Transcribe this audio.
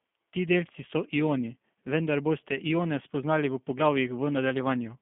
Ti delci so ioni, vendar boste ione spoznali v poglavjih v nadaljevanju.